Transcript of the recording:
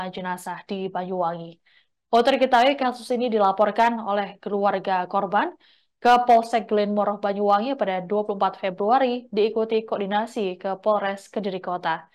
jenazah di Banyuwangi. Untuk diketahui, kasus ini dilaporkan oleh keluarga korban ke Polsek Glenmore Banyuwangi pada 24 Februari diikuti koordinasi ke Polres Kediri Kota.